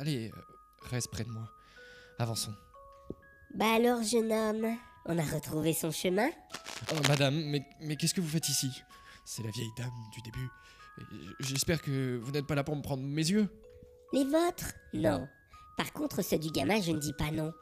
Allez, euh, reste près de moi. Avançons. Bah alors, jeune homme, on a retrouvé son chemin Oh, madame, mais, mais qu'est-ce que vous faites ici C'est la vieille dame du début. J'espère que vous n'êtes pas là pour me prendre mes yeux. Les vôtres Non. Par contre, ceux du gamin, je ne dis pas non.